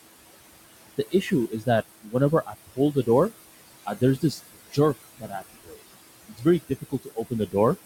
The issue is that whenever I pull the door, uh, there's this jerk that I have to do. It's very difficult to open the door.